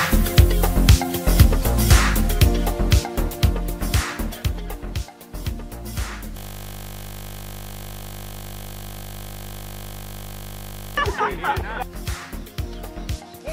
ha ha ha!